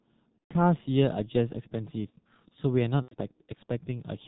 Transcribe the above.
cars here are just expensive so we are not expecting a